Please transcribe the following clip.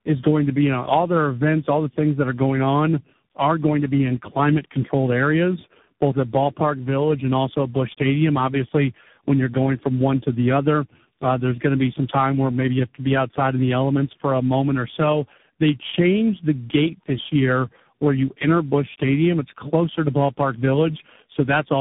is going to be, you know, all their events, all the things that are going on are going to be in climate controlled areas, both at Ballpark Village and also at Busch Stadium. Obviously, when you're going from one to the other, uh, there's going to be some time where maybe you have to be outside in the elements for a moment or so. They changed the gate this year where you enter Busch Stadium. It's closer to Ballpark Village, so that's